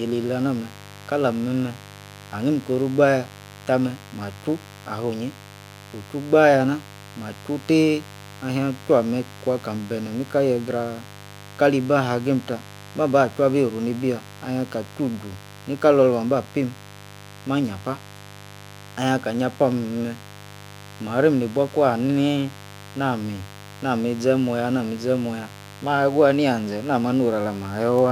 meh- meh. ahnim- koru gbayah, tameh. mah- chwu afuinyi. mah chwu gbayah nah, mah chwu tei ahn- hia chwu kwa ka benem inkah yiegra, kali bi ahagim tah. mabk chwu abi runibiyah. inhiaka chwu- juh. nikala- luan bah pim. mah nyiapah. anhia- ka- nyapa ah- meh- meh. marim ni bu kuahaini, nami. nami zemuor yah. nami zemuor- yah, maha- kuah nia- zeh na mah noru alama yor